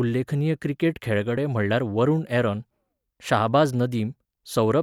उल्लेखनीय क्रिकेट खेळगडे म्हळ्यार वरुण एरोन, शाहबाज नदीम, सौरभ